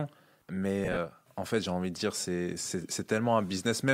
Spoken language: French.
Mais en fait, j'ai envie de dire, c'est tellement un business, même,